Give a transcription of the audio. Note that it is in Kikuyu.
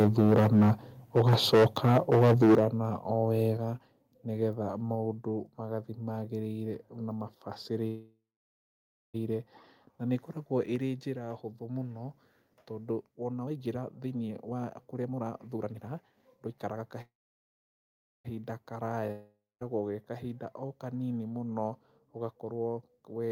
agĩthurana, ũgacoka ũgathurana o wega nĩgetha maũndũ magathiĩ magĩrĩire na mabacĩrĩire na nĩ ĩkoragwo ĩrĩ njĩra hũthũ mũno tondũ ona waingĩra thĩiniĩ wa kũrĩa mũrathuranĩra ,ndũikaraga kahinda karaya gakoragwo ge kahinda o kanini mũno ũgakorwo we